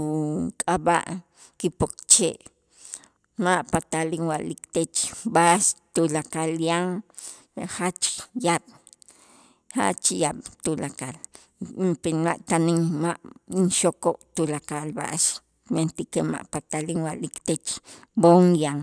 uk'ab'a' kipokche' ma' patal inwa'liktech b'a'ax tulakal yan jach yaab', jach yaab' tulakal ma' tan in ma' inxoko' tulakal b'a'ax, mentäkej ma' patal inwa'liktech b'oon yan.